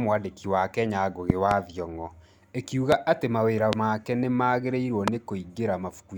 mwandĩki wa Kenya Ngugi Wa Thiong "o, ĩkiuga atĩ mawĩra make nĩ magĩrĩirwo nĩ kũingĩra mabuku-inĩ